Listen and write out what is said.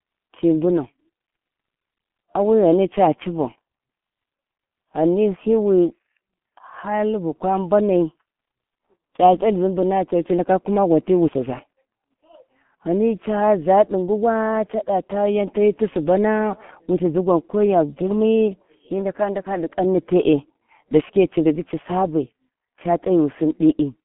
ci mbunau auwai ghani ca ciwau ghiwi ghiwi hali bakwa mbanai c'acalzi mbuna a to ci ndaka kuma gwan ti wulthiza ghani ca za duzuwa cada ta yau tayi ti subu wulthizi gwan ko ya girmi hi ndaka ndakau cadi kauni tee da shike ci rigi ci sabi ca t'ayusin dii,